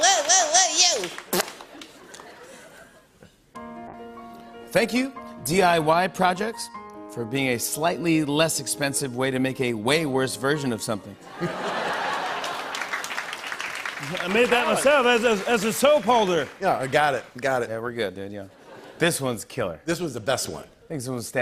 whoa, whoa, whoa, you! Thank you, DIY projects, for being a slightly less expensive way to make a way worse version of something. I made that myself as, as, a soap holder. Yeah, I got it. Got it. Yeah, we're good, dude. Yeah. This one's killer. This was the best one. I think this one's